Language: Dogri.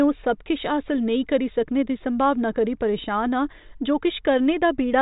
ओह् सब किश हासल नेईं करी सकने दी संभावना करी परेशान आं जो किश करने दा बीड़ा